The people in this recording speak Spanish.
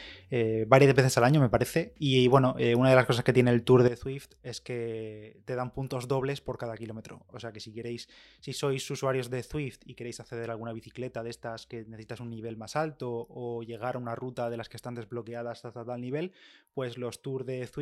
eh, varias veces al año, me parece. Y bueno, eh, una de las cosas que tiene el Tour de swift es que te dan puntos dobles por cada kilómetro. O sea que si queréis, si sois usuarios de swift y queréis acceder a alguna bicicleta de estas que necesitas un nivel más alto o llegar a una ruta de las que están desbloqueadas hasta tal nivel, pues los Tours de swift